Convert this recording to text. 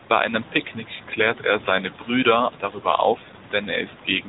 Bei einem Picknick klärt er seine Brüder darüber auf, denn er ist gegen